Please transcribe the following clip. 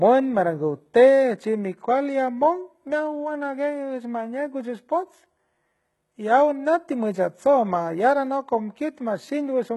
marangute a chi mi cualia amón na weona guey es mi na guey es maña gut cu puts jian otima choma y ahora no conquit ma shin meosan